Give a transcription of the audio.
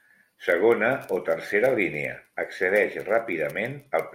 Segona o tercera línia, accedeix ràpidament al